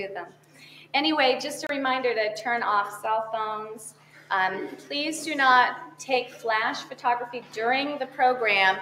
them. Anyway, just a reminder to turn off cell phones. Um, please do not take flash photography during the program,